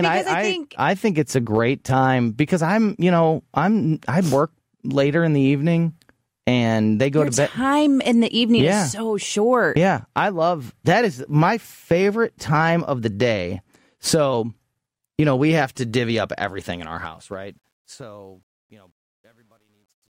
I, I, think I think it's a great time because I'm, you know, I'm I work later in the evening and they go Your to bed. Time in the evening yeah. is so short. Yeah, I love that is my favorite time of the day. So, you know, we have to divvy up everything in our house, right? So, you know, everybody needs to